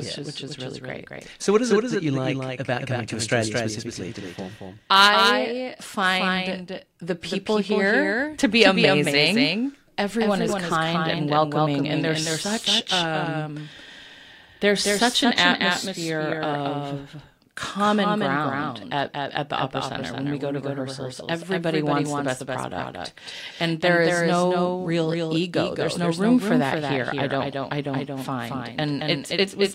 which yeah. is which is really great. So what is it that you like about coming to Australia specifically to perform? I find the people here to be amazing everyone is kind and welcoming, and there's such um, there's such an atmosphere of common ground at at the opera center when we go to rehearsals everybody wants the best product and there is no real ego there's no room for that here i don't i don't find and it's it